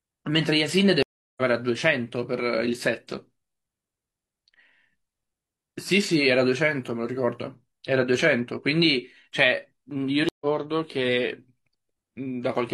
Mentre Yasin deve arrivare a 200 per il set. Sì, sì, era 200, me lo ricordo. Era 200, quindi, cioè, mh, io ricordo che mh, da qualche